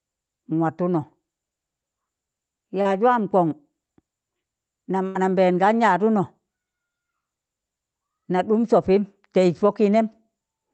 nwatụnọ, yaaz waaz waa mkọn nam anambẹẹn ka yadụnọ, na ɗụm sọpịm tayịs pọkị nẹm